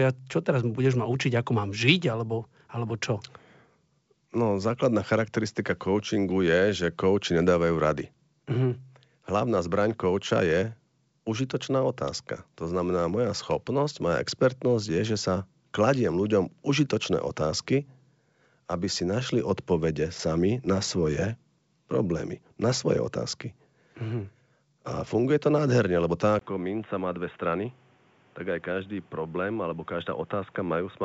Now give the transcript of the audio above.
ja, čo teraz budeš ma učiť, ako mám žiť, alebo, alebo čo? No, základná charakteristika coachingu je, že coachi nedávajú rady. Mm-hmm. Hlavná zbraň coacha je užitočná otázka. To znamená, moja schopnosť, moja expertnosť je, že sa kladiem ľuďom užitočné otázky, aby si našli odpovede sami na svoje problémy, na svoje otázky. Mm-hmm. A funguje to nádherne, lebo tá ako minca má dve strany, tak aj každý problém alebo každá otázka majú, má